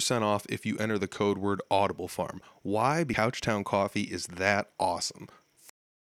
off if you enter the code word Audible Farm. Why? Because Couchtown Coffee is that awesome.